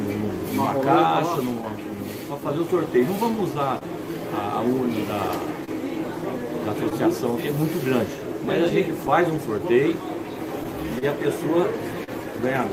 numa, numa caixa, numa, para fazer o sorteio. Não vamos usar a, a urna da, da associação, que é muito grande. Mas a gente faz um sorteio e a pessoa ganhadora,